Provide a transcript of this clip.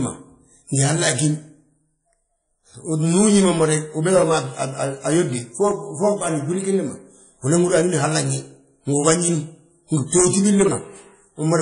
ma. Ngi halla agín, ndu uñín ma mo reg, ubiiŧa ma mo ayóbde, fo uɓaande gwili gilli m. Unan húri anín uwallan wi, ngi uga ñín, btooti billi ma, unmada